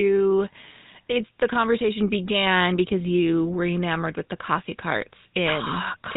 You it's the conversation began because you were enamored with the coffee carts in oh, coffee